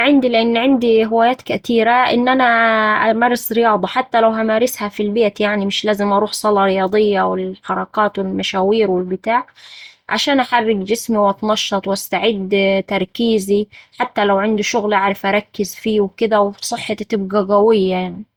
عندي لأن عندي هوايات كتيرة إن أنا أمارس رياضة حتى لو همارسها في البيت يعني مش لازم أروح صالة رياضية والحركات والمشاوير والبتاع عشان أحرك جسمي وأتنشط وأستعد تركيزي حتى لو عندي شغل أعرف أركز فيه وكدا وصحتي تبقا قوية يعني.